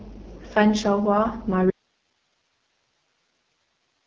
fan Shao Hua Mariam